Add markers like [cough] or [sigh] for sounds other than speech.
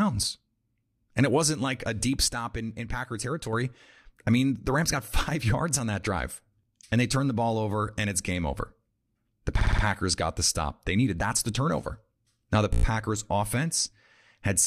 downs. And it wasn't like a deep stop in, in Packer territory. I mean, the Rams got [laughs] five yards on that drive, and they turn the ball over, and it's game over. The Packers got the stop. They needed that's the turnover. Now, the Packers' offense had